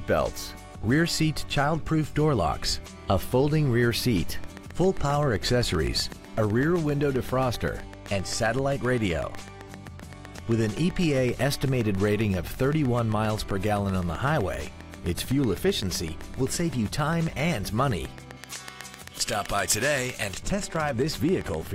belts, rear seat child-proof door locks, a folding rear seat, full power accessories, a rear window defroster, and satellite radio. With an EPA estimated rating of 31 miles per gallon on the highway, its fuel efficiency will save you time and money. Stop by today and test drive this vehicle for